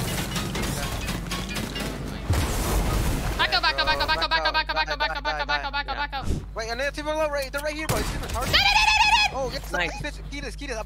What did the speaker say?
Back up, back up, back up, back up, back up, back up, back up, back up, back up, back up, back up, back up. Wait, and they're too low, right? They're right here, bro. It's super hard. No, no, no, no, no, no! Oh, get nice. bitch. Key this, key this. Up,